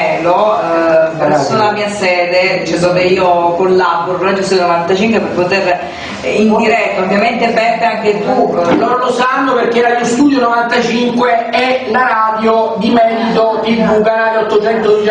Carmelo eh, presso la mia sede cioè dove io collaboro Radio Studio 95 per poter in diretta, ovviamente Beppe anche tu. Eh, Loro lo sanno perché Radio Studio 95 è la radio di Merito TV, canale 817,